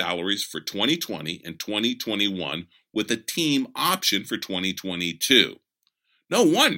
salaries for 2020 and 2021 with a team option for 2022. No wonder